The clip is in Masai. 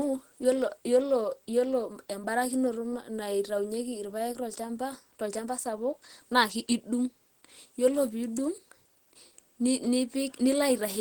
yiolo embarakinoto naitayunyieki irpaek tolchamba sapuk naa idung' ore pee idung' nilo aitasheyie